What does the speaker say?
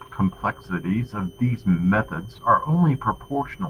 complexities of these methods are only proportional